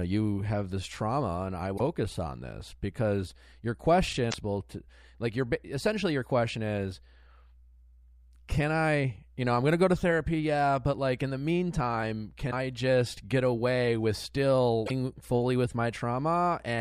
you have this trauma, and I focus on this because your question possible to like your essentially your question is, can I? You know, I'm going to go to therapy, yeah, but like in the meantime, can I just get away with still dealing fully with my trauma